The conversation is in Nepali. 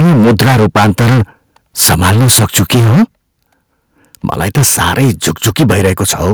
मुद्रा रूपान्तरण सम्हाल्न सक्छु के, हँ? मलाई त साह्रै झुकझुकी भइरहेको छ हौ।